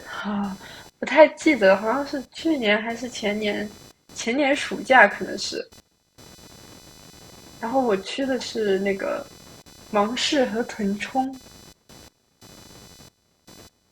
啊，不太记得了，好像是去年还是前年，前年暑假可能是。然后我去的是那个芒市和腾冲，